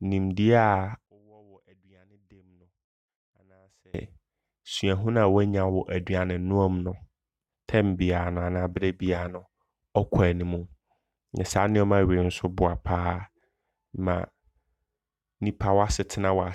nimdeɛ a wowɔ wɔ aduane dɛ mu no anaasɛ suahunu a wanya no aduane noa mu no, time biaa anaa berɛ biaa no ɔkɔ animu. Ne saa nneɛma wei nso boa paa ma nnipa wasetena